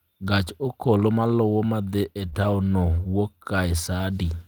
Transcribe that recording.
gach okolomaluwo ma dhi e taonno wuok kae saa adi?